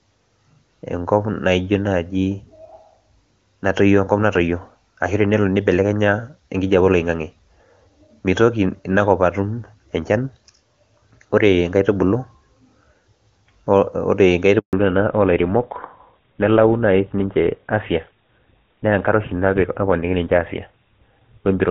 enkop natoyio tenelo nibelekenya enkijape oiloing'age, mitoki ina kop atum enchan , ore inkaitubulu kuna oo ilairemok nelau naaji sii niche afia naa enkare oshi naponiki niche afia we mbiron